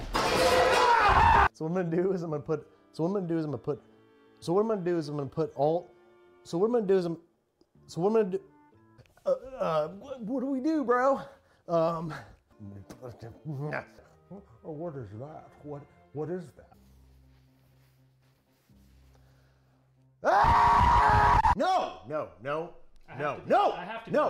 So what I'm gonna do is I'm gonna put, so what I'm gonna do is I'm gonna put, so what I'm gonna do is I'm gonna put all, so what I'm gonna do is I'm, so what I'm gonna do, uh, uh, what, what do we do, bro? Um, Oh, what is that? What what is that? Ah! No, no, no, no, no. I have to, no.